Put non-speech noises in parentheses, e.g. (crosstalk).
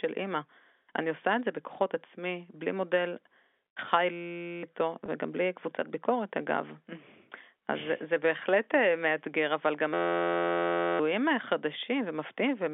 של אימא. אני עושה את זה בכוחות עצמי, בלי מודל חי איתו, וגם בלי קבוצת ביקורת אגב. (laughs) אז זה, בהחלט מאתגר, אבל גם לגילויים חדשים ומפתיעים